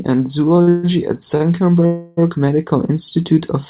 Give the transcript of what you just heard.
and zoology at the Senckenberg Medical Institute of